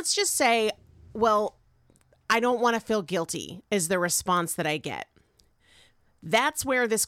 let's just say, well, I don't want to feel guilty, is the response that I get. That's where this